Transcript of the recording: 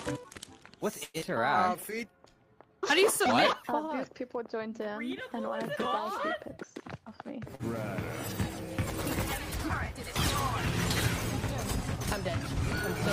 What's interact? Uh, how do you submit? Oh, these people joined in Readable and wanted to buy speed picks of me. Right. I'm dead. I'm so